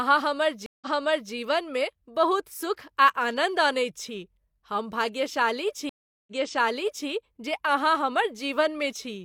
अहाँ हमर जीवनमे बहुत सुख आ आनन्द अनैत छी। हम भाग्यशाली छी जे अहाँ हमर जीवन में छी।